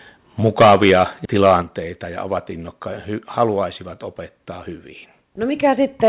mukavia tilanteita ja ovat innokkaita, haluaisivat opettaa hyvin. No mikä sitten